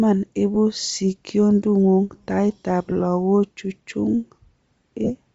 Iman ibuu sikyondugung' taaiit ab logochung ii?